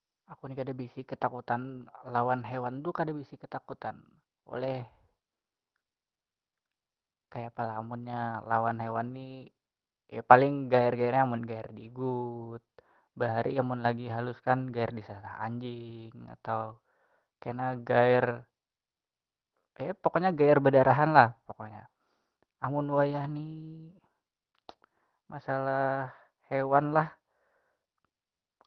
Aku ni kada beisi ketakutan lawan hewan tu kada beisi ketakutan oleh kayapalah munnya lawan hewan ni ya paling gair- gairnya mun gair diigut bahari amun lagi halusan gair disasah anjing atau kena gair kayap- pokoknya gair bedarahan lah pokoknya amun wayah ni masalah hewan lah